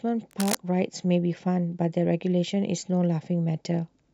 park rides may be fun but their regulation is no laughing matter